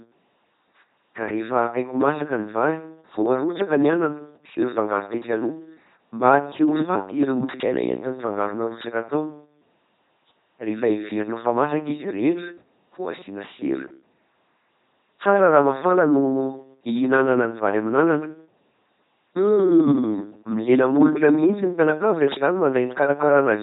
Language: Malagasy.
Ka rehefa akaiky ho masaka ny vary vao arotsaka ny anana sy ireo fangaro tetsy aloha mba tsy ho faty ireo otrikaina entin'ny fangaro narotsaka tao. Rehefa heverinao fa masaka izy rehetra vao asiana sira. Tsara raha mafana no hihinanana ny vary amin'anana. Mmmm Milela-molotra mihitsy ny mpianakavy rehefa izaho no mandray ny fikarakarana azy